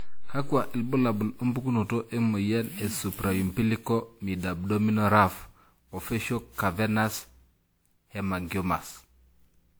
Kakwa ilbulabul opukunoto emoyian e Supraumbilical midabdominal raphe o facial cavernous hemangiomas?